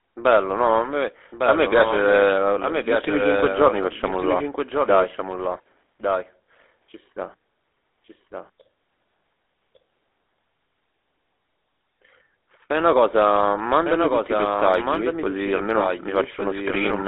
Bello, no, a me, a me piace, eh, l- gli ultimi cinque giorni facciamo là, dai, ci sta. Fai una cosa, mandami tutti i dettagli, così almeno